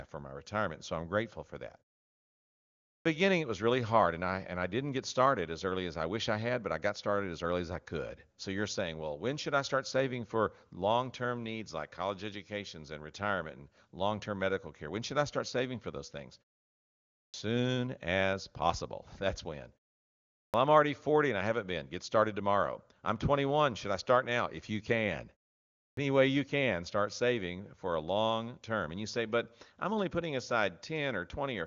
for my retirement. So I'm grateful for that. beginning, it was really hard, and I and I didn't get started as early as I wish I had, but I got started as early as I could. So you're saying, well, when should I start saving for long-term needs like college educations and retirement and long-term medical care? When should I start saving for those things? soon as possible. That's when. You well, I'm already 40 and I haven't been. Get started tomorrow. I'm 21. Should I start now? If you can any way you can, start saving for a long term. And you say, but I'm only putting aside 10 or 20 or